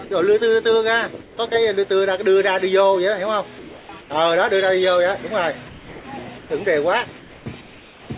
rồi lưa tưa tưa ra có cái đưa tưa ra đưa ra đi vô vậy đó, hiểu không ờ đó đưa ra đi vô vậy đúng rồi đừng đều quá